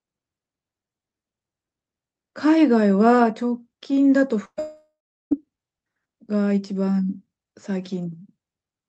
海外は直近だとフラが一番最近。